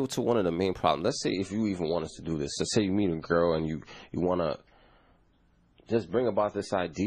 to one of the main problems. Let's say if you even want us to do this. Let's say you meet a girl and you you wanna just bring about this idea